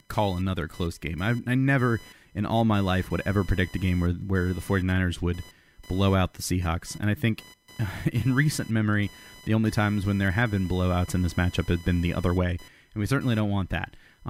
to call another close game. I, I, never in all my life would ever predict a game where where the 49ers would blow out the Seahawks, and I think in recent memory, the only times when there have been blowouts in this matchup have been the other way, and we certainly don't want that.